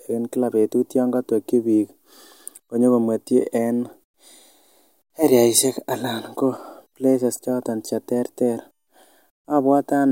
en kila betut yan kotwekyi biik komwetyi en eriaisiek Alan ko places choton cheterter abwote ane